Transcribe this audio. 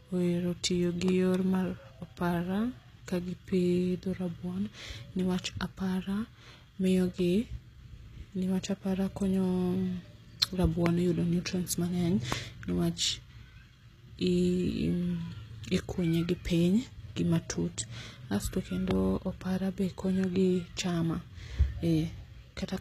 ohero tiyo gi yor mar apara ka gipiidho rabuon niwach apara miyo gi, niwach apara konyo rabuon yudo nutrients mang'eny niwach i ikunye gipiny gi matut. Asto kendo apara be konyogi chama e kata